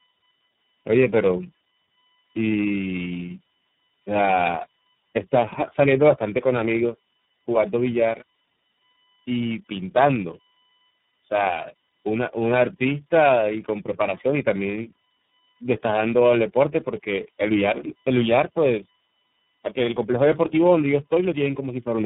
Oye, pero, y, o sea, estás ja- saliendo bastante con amigos, jugando billar y pintando. O sea, una, un artista y con preparación y también le está dando al deporte porque el billar, el billar, pues, aquí en el complejo deportivo donde yo estoy lo tienen como si fuera un